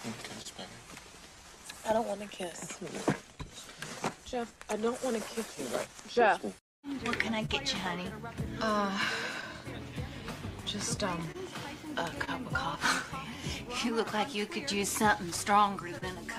like this. Can you kiss, baby? I don't want to kiss. Jeff, I don't want to kiss you. Right. Jeff. What can I get you, honey? Uh, just, um, a cup of coffee. You look like you could use something stronger than a